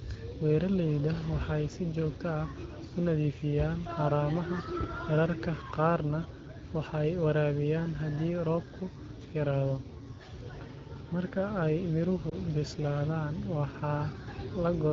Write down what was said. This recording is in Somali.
Beeraleyda waxay si joogto ah u nadiifiyaan haramaha, mararka qaarna way waraabiyaan haddii roobku yaraado. Marka ay miruhu bislaadaan, waxaa la